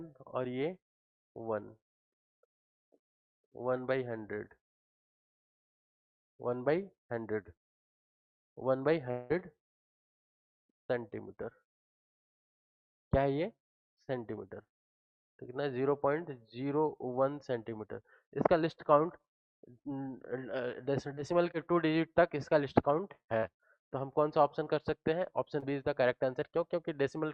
और ये one one by hundred one by hundred one by hundred centimetre क्या है ये सेंटीमीटर तो कितना zero point zero one centimetre इसका लिस्ट काउंट डेसिमल के टू डिजिट तक इसका लिस्ट काउंट है तो हम कौन सा ऑप्शन कर सकते हैं option B is the correct answer क्यों क्योंकि डेसिमल